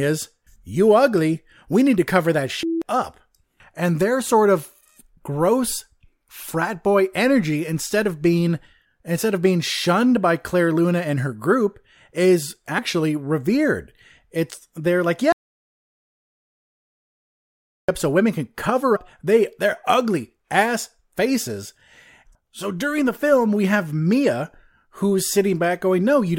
is you ugly. We need to cover that shit up. And their sort of gross frat boy energy instead of being instead of being shunned by Claire Luna and her group is actually revered. It's they're like, "Yes, so women can cover up they their ugly ass faces." So during the film, we have Mia who's sitting back going, "No, you